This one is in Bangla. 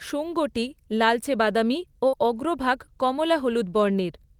শুঙ্গটি লালচে বাদামি ও অগ্রভাগ কমলা হলুদ বর্ণের।